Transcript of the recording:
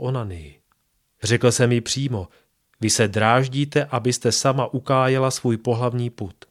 onanii. Řekl jsem jí přímo, vy se dráždíte, abyste sama ukájela svůj pohlavní put.